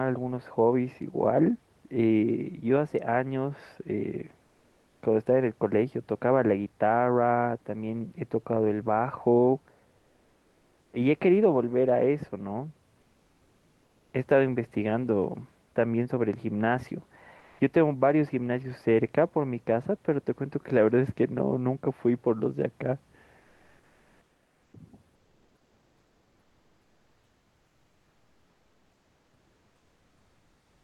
algunos hobbies igual. Eh, yo hace años, eh, cuando estaba en el colegio, tocaba la guitarra, también he tocado el bajo. Y he querido volver a eso, ¿no? He estado investigando también sobre el gimnasio. Yo tengo varios gimnasios cerca por mi casa, pero te cuento que la verdad es que no, nunca fui por los de acá.